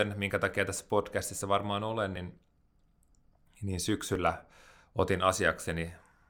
minkä takia tässä podcastissa varmaan olen, niin, niin syksyllä otin asiakseni